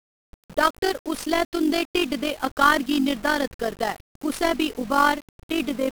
doctor उसलै तुं'दे ढिड्ड दे अकार गी निर्धारत करदा ऐ, कुसै बी उभार, ढिड्ड दे